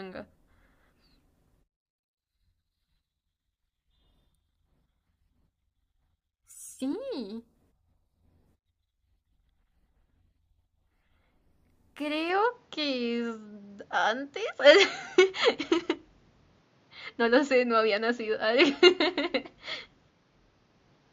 manga. Sí, creo que es antes. No lo sé, no había nacido.